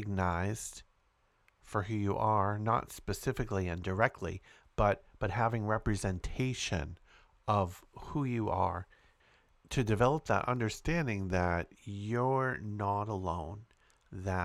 recognized for who you are, not specifically and directly, but but having representation of who you are to develop that understanding that you're not alone, that